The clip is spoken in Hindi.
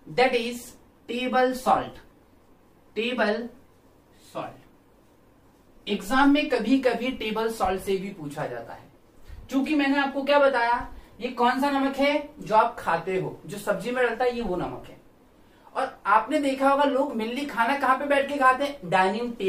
that is table salt table salt exam में कभी कभी टेबल सॉल्ट से भी पूछा जाता है चूंकि मैंने आपको क्या बताया ये कौन सा नमक है जो आप खाते हो जो सब्जी में डलता है ये वो नमक है और आपने देखा होगा लोग मिल्ली खाना कहां पे बैठ के खाते हैं डाइनिंग